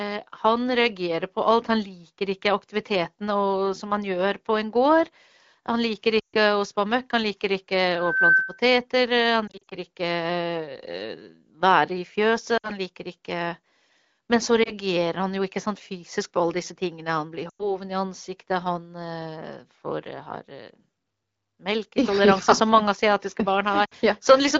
han reagerer på alt. Han liker ikke aktiviteten og, som han gjør på en gård. Han liker ikke å spa møkk, han liker ikke å plante poteter, han liker ikke eh, være i fjøset, han liker ikke Men så reagerer han jo ikke sant, fysisk på alle disse tingene. Han blir hoven i ansiktet, han eh, får, eh, har eh, melketoleranse, som mange asiatiske barn har. ja. Så liksom,